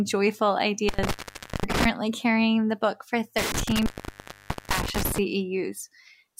joyful ideas, currently carrying the book for 13.5 CEUs.